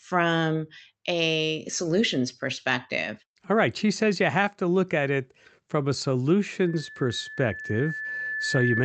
from a solutions perspective. All right. She says you have to look at it from a solutions perspective. So you make a